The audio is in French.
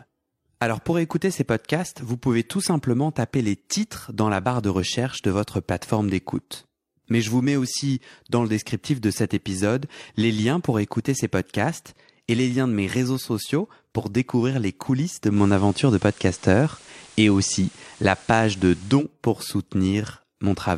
Alors pour écouter ces podcasts, vous pouvez tout simplement taper les titres dans la barre de recherche de votre plateforme d'écoute. Mais je vous mets aussi dans le descriptif de cet épisode les liens pour écouter ces podcasts et les liens de mes réseaux sociaux pour découvrir les coulisses de mon aventure de podcasteur et aussi la page de dons pour soutenir mon